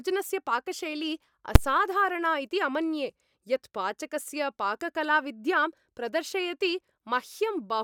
भोजनस्य पाकशैली असाधारणा इति अमन्ये, यत् पाचकस्य पाककलाविद्यां प्रदर्शयति, मह्यम्